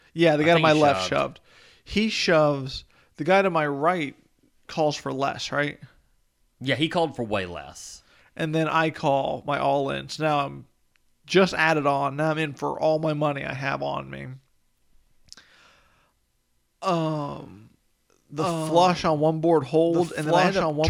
Yeah, the guy to my left shoved. shoved. He shoves. The guy to my right calls for less, right? Yeah, he called for way less. And then I call my all in. So now I'm just added on. Now I'm in for all my money I have on me um, the flush on one board holds, and then I end up